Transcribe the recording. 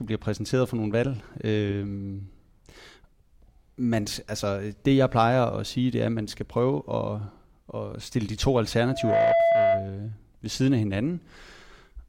bliver præsenteret for nogle valg. Øh, man, altså, det jeg plejer at sige, det er, at man skal prøve at, at stille de to alternativer op øh, ved siden af hinanden.